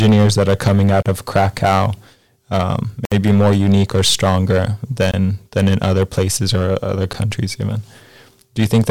engineers that are coming out of Krakow um, maybe more unique or stronger than than in other places or other countries even? do you think